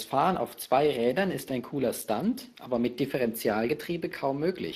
Fahren auf zwei Rädern ist ein cooler Stunt, aber mit Differentialgetriebe kaum möglich.